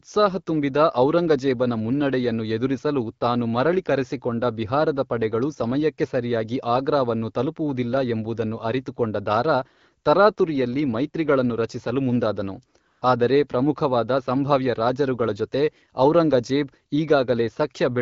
ಉತ್ಸಾಹ ತುಂಬಿದ ಔರಂಗಜೇಬನ ಮುನ್ನಡೆಯನ್ನು ಎದುರಿಸಲು ತಾನು ಮರಳಿ ಕರೆಸಿಕೊಂಡ ಬಿಹಾರದ ಪಡೆಗಳು ಸಮಯಕ್ಕೆ ಸರಿಯಾಗಿ ಆಗ್ರಾವನ್ನು ತಲುಪುವುದಿಲ್ಲ ಎಂಬುದನ್ನು ಅರಿತುಕೊಂಡ ದಾರಾ, ತರಾತುರಿಯಲ್ಲಿ ಮೈತ್ರಿಗಳನ್ನು ರಚಿಸಲು ಮುಂದಾದನು, ಆದರೆ ಪ್ರಮುಖವಾದ ಸಂಭಾವ್ಯ ರಾಜರುಗಳ ಜೊತೆ ಔರಂಗಜೇಬ್ ಈಗಾಗಲೇ ಸಖ್ಯ